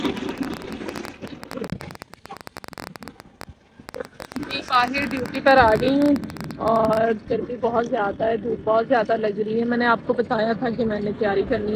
अभी बाहर ड्यूटी पर आ गई हूँ और गर्मी बहुत ज़्यादा है धूप बहुत ज़्यादा लग रही है मैंने आपको बताया था कि मैंने तैयारी करनी